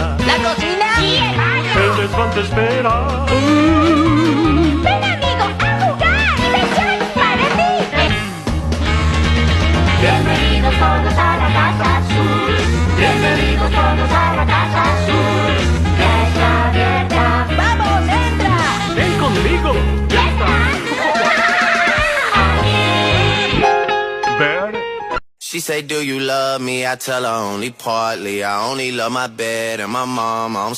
La cocina. Y el baño. El desván te espera. Ven, amigo, a jugar. Diversión para ti. En Bienvenidos todos a la Casa Azul. Bienvenidos todos a la Casa Azul. She say, do you love me? I tell her only partly. I only love my bed and my mom. I'm